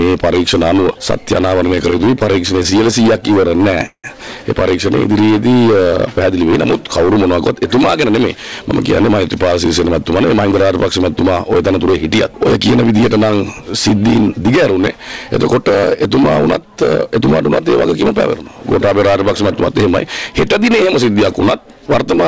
මේ පරීක්ෂණ අනුව සත්‍ය අනාවරණය කර යුතුයි පරීක්ෂණය 100%ක් ඉවර නැහැ. ඒ පරීක්ෂණය ඉදිරියේදී පැහැදිලි වෙයි. නමුත් කවුරු මොනවාකවත් එතුමා ගැන නෙමෙයි. මම කියන්නේ මෛත්‍රීපාල සිරිසේන මැතිතුමා නෙමෙයි මහින්ද රාජපක්ෂ මැතිතුමා ඔය තනතුරේ හිටියත්. ඔය කියන විදිහට නම් සිද්ධීන් දිගෑරුනේ. එතකොට එතුමා වුණත් එතුමාට වුණත් ඒ වගකීම පැවරෙනවා. ගෝඨාභය රාජපක්ෂ මැතිතුමාත් එහෙමයි. හෙට දිනේ එහෙම සිද්ධියක් වුණත් වර්තමාන